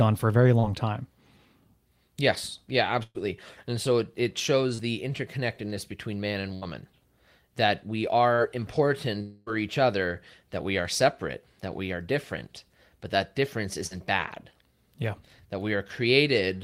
on for a very long time. Yes. Yeah, absolutely. And so it, it shows the interconnectedness between man and woman that we are important for each other, that we are separate, that we are different, but that difference isn't bad. Yeah. That we are created